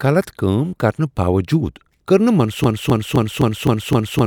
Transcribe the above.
غلط کٲم کرنہٕ باوجود کٔر نہٕ منصوبہٕ قبول۔